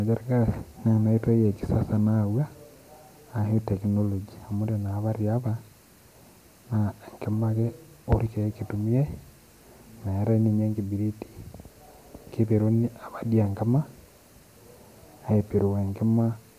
naji orgas, na enoitoi e kisasa nayaua, ashu technology. Amu ore napa tiapa, naa enkima ake orkeek itumiai, meetai ninye enkibiriti. Kipiruni apa di enkima, aipiru enkima